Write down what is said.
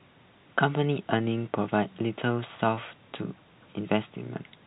company earnings provided little solace to investment